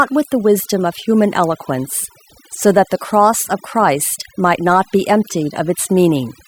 with the wisdom of human eloquence, so that the cross of Christ might not be emptied of its meaning.